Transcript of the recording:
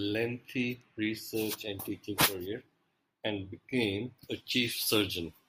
lengthy research and teaching career and became a chief surgeon.